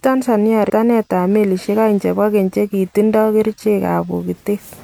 Tanzania rechistaneetab meliisyeek aeng chebo keny chekitindo kericheekab pokitatet